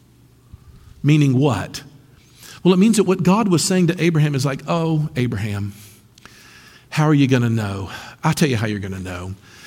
Meaning what? Well, it means that what God was saying to Abraham is like, oh, Abraham, how are you going to know? I'll tell you how you're going to know.